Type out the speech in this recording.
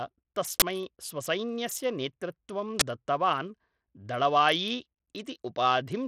तस्मै स्वसैन्यस्य नेतृत्त्वं दत्तवान्, दळवायी इति उपाधिं